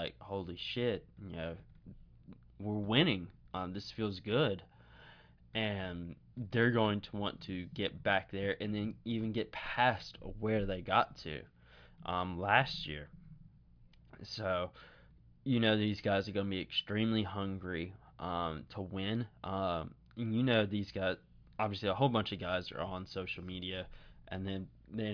like, "Holy shit, you know, we're winning. Um, this feels good." And they're going to want to get back there and then even get past where they got to um, last year. So you know these guys are going to be extremely hungry um, to win. Um, you know these guys, obviously, a whole bunch of guys are on social media, and then the